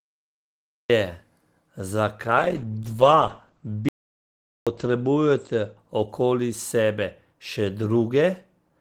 je, zakaj dva bivša potrebujeta okoli sebe še druge,